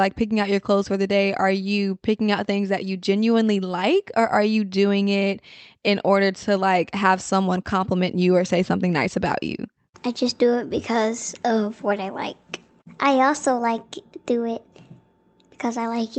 like picking out your clothes for the day, are you picking out things that you genuinely like or are you doing it in order to like have someone compliment you or say something nice about you? I just do it because of what I like. I also like do it because I like